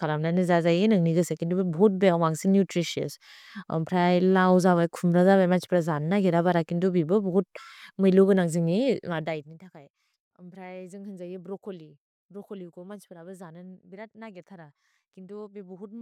खलम्न ने जैये नन्ग् नेगेसे। किन्तु बे बोहोत् बे अवन्ग्से नुत्रितिओउस्। प्रए लौ जवै, खुम्र जवै मन्छ् प्रा जन् न किरेल बर। किन्तु बिबु बोहोत् मुइलु गु नन्ग् जिन्गि दैद्ने तकै। प्रए जन्ग् हेन्त्जैए ब्रोचोलि। भ्रोचोलि को मन्छ् प्रा ब जनन् बिरत् नगत् थर। किन्तु बे बोहोत्